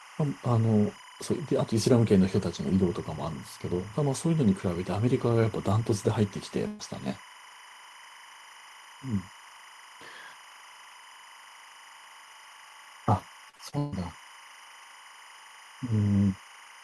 う。あ、あの、そう、で、あとイスラム圏の人たちの移動とかもあるんですけど、ただまあそういうのに比べてアメリカがやっぱダントツで入ってきてましたね。うん。あ、そうなんだ。うん。